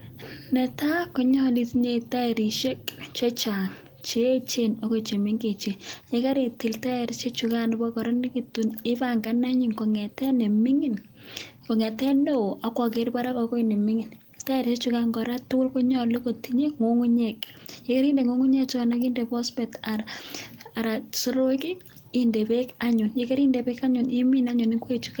Netaa konyokuu itinyee toirusheek chejaang cheechen akoi chemengechen yekaritil toirusheek chukaan ibokokoronekituun ibangan anyun kongeteen neoo yoker barak akoi nimingin toirishek chukaan korak konyoluu kotinyee ngungunyeek yekorindee ngungunyeek indee pospet alan soroek ii indee beek anyun yekerindee beek imiin anyun ingwechukaano